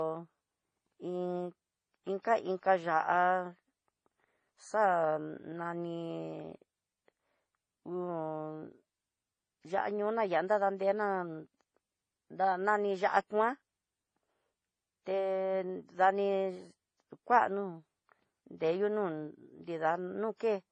inka inka ya'á ha xa nani un ya'á ñona ña yadande ndená nda nani ya'á kuan te dani kuano nreyuno nida noke